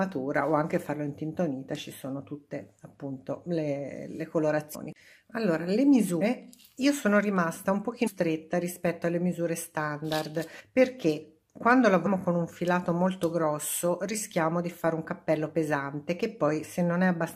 sfumatura o anche farlo in tintonita ci sono tutte appunto le, le colorazioni allora le misure io sono rimasta un pochino stretta rispetto alle misure standard perché quando lavoriamo con un filato molto grosso rischiamo di fare un cappello pesante che poi se non è abbastanza